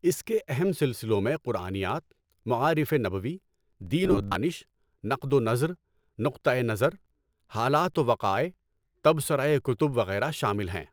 اس کے اہم سلسلوں میں قرآنیات، مَعارِفِ نبوی، دین و دانش، نقد و نظر، نقطۂ نظر، حالات و وقائع، تبصرۂ کتب وغیرہ شامل ہیں۔